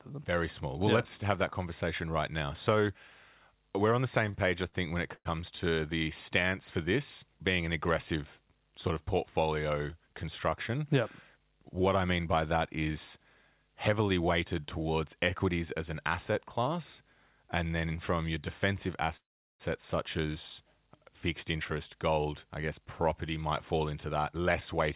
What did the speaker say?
of them. Very small. Well, yeah. let's have that conversation right now. So we're on the same page, I think, when it comes to the stance for this being an aggressive sort of portfolio construction. Yep. What I mean by that is heavily weighted towards equities as an asset class, and then from your defensive assets such as fixed interest, gold, I guess property might fall into that, less weighting